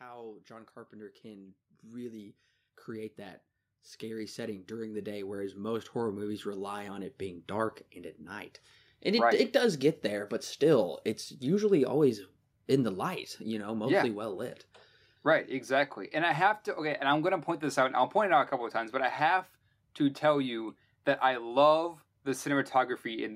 how John Carpenter can really create that scary setting during the day, whereas most horror movies rely on it being dark and at night. And it, right. it does get there, but still, it's usually always in the light, you know, mostly yeah. well lit. Right, exactly. And I have to, okay, and I'm going to point this out, and I'll point it out a couple of times, but I have to tell you that I love the cinematography in